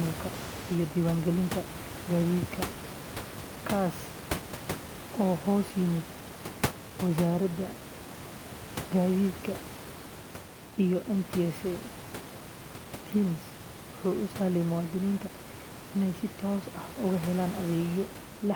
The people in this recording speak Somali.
maamulka iyo diiwaangelinta gaadiidka, kaas oo hoos yimaada Wasaaradda Gaadiidka iyo NTSA. TIMS wuxuu u sahlayaa muwaadiniinta inay si toos ah uga helaan adeegyo la